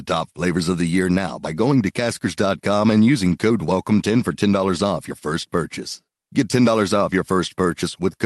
top flavors of the year now by going to caskers.com and using code WELCOME10 for $10 off your first purchase. Get $10 off your first purchase with